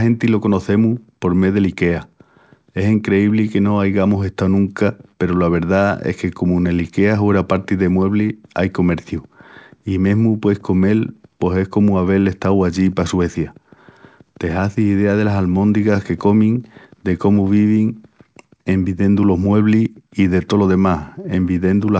genti lo conocemus por mé del Ikea. Es encreíbli que no aigamus estau nunca peru la verdá es que comu nel Ikea hueraparti de mueblis ai comerciu, i mesmu pueis comel, pos es comu avel estau pallí pa Suecia. Te hazis idea delas almóndigas que comin, de cómu vivin en videndu los mueblis i de tolo demás en videndu las